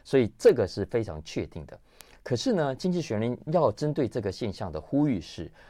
所以这个是非常确定的。可是呢，经济学人要针对这个现象的呼吁是，